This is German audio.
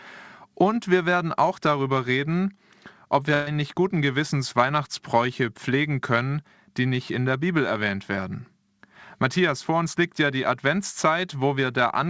Und wir werden auch darüber reden, ob wir eigentlich guten Gewissens Weihnachtsbräuche pflegen können, die nicht in der Bibel erwähnt werden. Matthias, vor uns liegt ja die Adventszeit, wo wir der